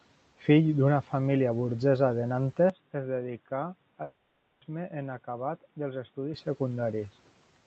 Fill d'una família burgesa de Nantes, es dedicà periodisme en acabat dels estudis secundaris.